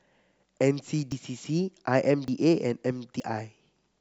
N C D C C I M D A and M D I